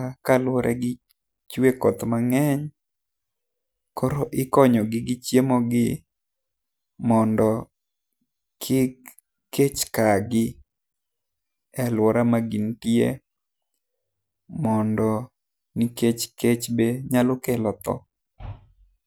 kaluore gi chwe koth mang'eny koro ikonyo gi gi chiemo ni mondo kik kech ka gi e aluora ma gin tie mondo nikech kech be nyalo kelo thoo.